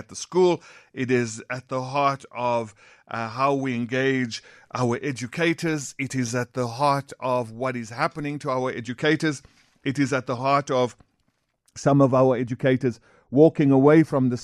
at the school. It is at the heart of uh, how we engage our educators. It is at the heart of what is happening to our educators. It is at the heart of some of our educators walking away from the